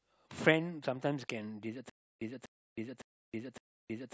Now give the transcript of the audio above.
friends sometimes can listen some